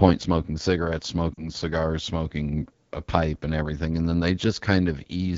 point smoking cigarettes, smoking cigars, smoking a pipe and everything. And then they just kind of eased